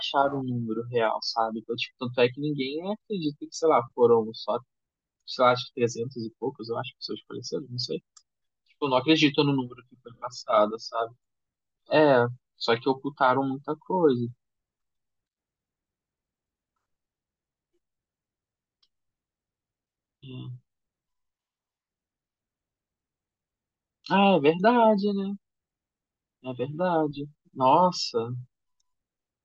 abaixaram o número real, sabe? Então, tipo, tanto é que ninguém acredita que, sei lá, foram só, sei lá, acho que 300 e poucos, eu acho, pessoas faleceram, não sei. Tipo, não acredito no número que foi passado, sabe? É, só que ocultaram muita coisa. Hum. Ah, é verdade, né? É verdade. Nossa.